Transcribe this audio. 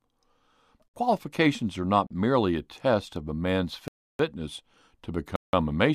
Qualifications are not merely a test of a man's fitness to become a